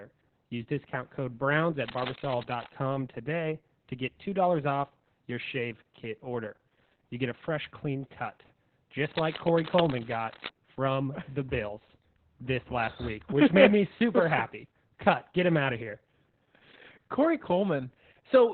Use discount code Browns at Barbasol.com today to get $2 off your shave kit order. You get a fresh, clean cut, just like Corey Coleman got from the Bills this last week, which made me super happy. Cut, get him out of here. Corey Coleman. So